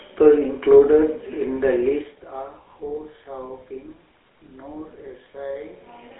People included in The list Are Ho SOU Ping Noor S I